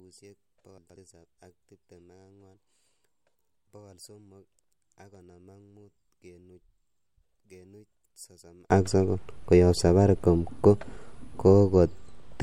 1,724,355.39 Koyob Safaricom ko kakotil